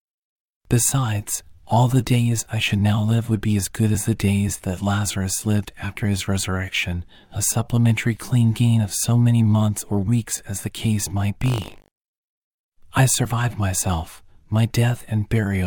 Besides, all the days I should now live would be as good as the days that Lazarus lived after his resurrection, a supplementary clean gain of so many months or weeks as the case might be. I survived myself. My death and burial